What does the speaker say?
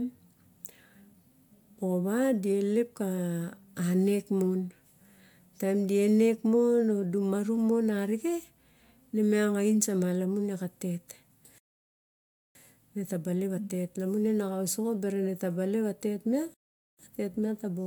maxana du elelep ka arek mon. Taem du nek mon o du maro mon erixen nemiang oin sa malamon iak a tet. Netaba lep iak a tet malamu ne nexaosoxo, ne taba lep a tet miang a tet miang taba